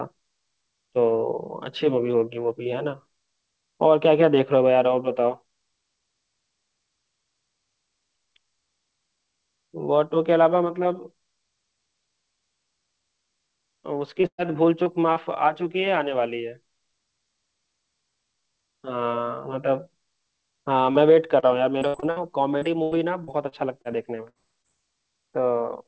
तो अच्छी मूवी होगी वो भी है ना और क्या क्या देख रहे हो यार और बताओ वो टू के अलावा मतलब उसकी शायद भूल चूक माफ आ चुकी है आने वाली है हाँ मतलब हाँ मैं वेट कर रहा हूँ यार मेरे को ना कॉमेडी मूवी ना बहुत अच्छा लगता है देखने में तो